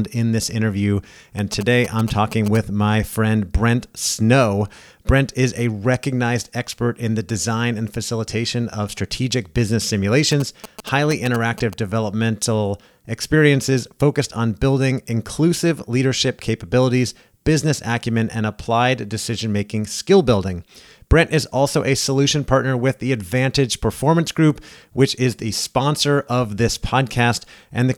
in this interview. And today I'm talking with my friend Brent Snow. Brent is a recognized expert in the design and facilitation of strategic business simulations, highly interactive developmental experiences focused on building inclusive leadership capabilities, business acumen, and applied decision making skill building. Brent is also a solution partner with the Advantage Performance Group, which is the sponsor of this podcast and the